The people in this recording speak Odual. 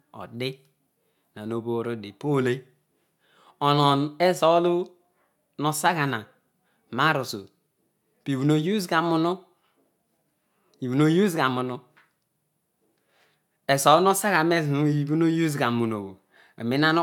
makusu. pibha mo use gha mmu pibha mouse gha niunu ezo ho sagho mibho no usegha niuue obho anena nu